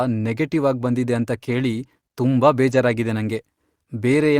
Negative ಆಗ್ ಬಂದಿದೆ ಅಂತ ಕೇಳಿ ತುಂಬಾ ಬೇಜಾರಾಗಿದೆ ನಂಗೆ. ಬೇರೆ